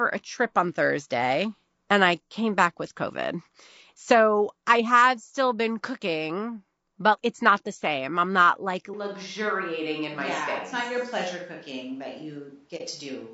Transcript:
a trip on Thursday and I came back with COVID. So I have still been cooking but it's not the same. I'm not like luxuriating in my yeah, space. It's not your pleasure cooking that you get to do.